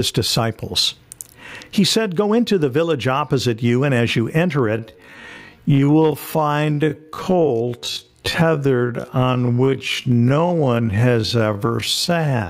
his disciples. He said, Go into the village opposite you, and as you enter it, you will find a colt tethered on which no one has ever sat